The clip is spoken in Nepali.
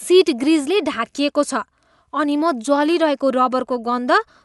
सिट ग्रिजले ढाकिएको छ अनि म जलिरहेको रबरको गन्ध